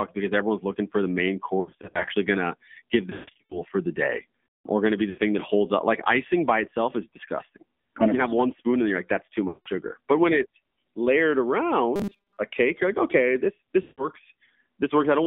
because everyone's looking for the main course that's actually going to give them fuel for the day or going to be the thing that holds up like icing by itself is disgusting 100%. you can have one spoon and you're like that's too sugar but when it's layered around a cake, you're like, okay, this this works. This works. I don't